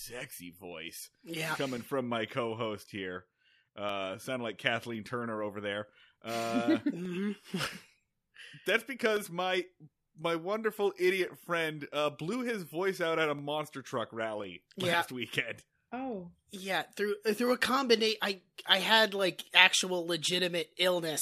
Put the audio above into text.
sexy voice yeah. coming from my co host here. Uh, sounded like Kathleen Turner over there. Uh, mm-hmm. that's because my my wonderful idiot friend uh, blew his voice out at a monster truck rally last yeah. weekend. Oh, yeah through through a combination. I I had like actual legitimate illness